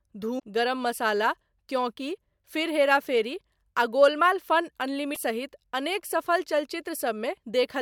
धूम, गरम मसाला, क्योंकि, फिर हेरा फेरी आ गोलमाल फन अनलिमिटेड सहित अनेक सफल चलचित्रसबमे देखल